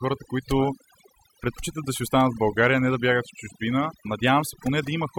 хората, които Супер. предпочитат да си останат в България, не да бягат в чужбина. Надявам се поне да има хора,